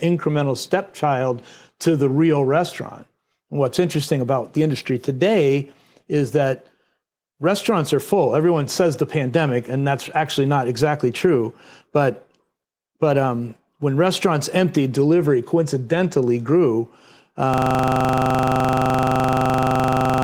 incremental stepchild to the real restaurant. And what's interesting about the industry today is that restaurants are full. Everyone says the pandemic, and that's actually not exactly true. But but um, when restaurants emptied, delivery coincidentally grew. Um,